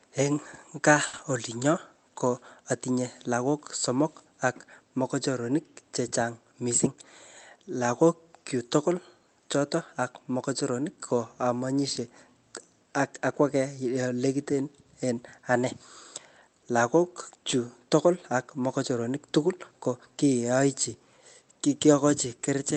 Eng gaa olinyo, ko atinye lagok somok ak mokochoronik chechang missing. Lagok chuk tugul chotok ak mokochoronik ko amanyishe ak-ak age ole nekiten en anee. Lagok chuk tugul ak mokochoronik tugul ko kiyooochi ki-kiyokochi kerichek